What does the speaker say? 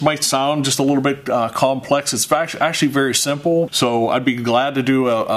might sound just a little bit uh, complex, it's actually very simple. So I'd be glad to do a,